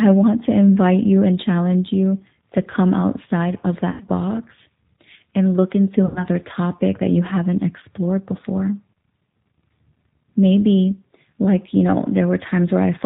I want to invite you and challenge you to come outside of that box and look into another topic that you haven't explored before. Maybe, like, you know, there were times where I